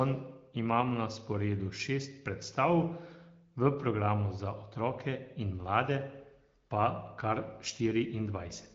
imamo na sporedu šest predstav, v programu za otroke in mlade pa kar štiriindvajset.